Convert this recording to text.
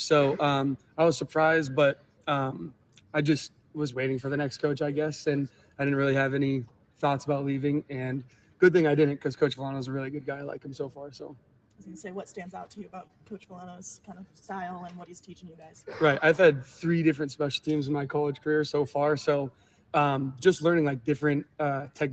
So um, I was surprised, but um, I just was waiting for the next coach, I guess, and I didn't really have any thoughts about leaving. And good thing I didn't because Coach Villano's a really good guy. I like him so far. So was going to say, what stands out to you about Coach Villano's kind of style and what he's teaching you guys? Right. I've had three different special teams in my college career so far. So um, just learning like different uh,